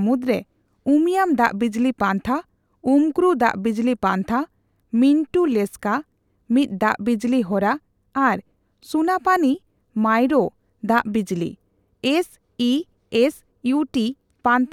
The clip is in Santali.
ᱢᱩᱫᱨᱮ ᱩᱢᱤᱭᱟᱢ ᱫᱟᱜᱵᱤᱡᱽᱞᱤ ᱯᱟᱱᱛᱷᱟ, ᱩᱢᱠᱨᱩ ᱫᱟᱜᱵᱤᱡᱽᱞᱤ ᱯᱟᱱᱛᱷᱟ, ᱢᱤᱱᱴᱩ ᱞᱮᱥᱠᱟᱼᱢᱤᱛ ᱫᱟᱜᱵᱤᱡᱽᱞᱤ ᱦᱚᱨᱟ ᱟᱨ ᱥᱩᱱᱟᱯᱟᱱᱤ ᱢᱟᱭᱨᱚᱳ ᱫᱟᱜᱵᱤᱡᱽᱞᱤ (ᱮᱥ ᱤ ᱮᱥ ᱩᱴ) ᱯᱟᱱᱛᱷᱟ